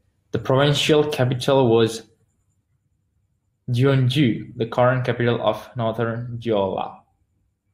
The provincial capital was Jeonju, the current capital of Northern Jeolla.